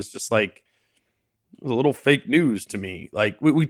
just like was a little fake news to me. Like we, we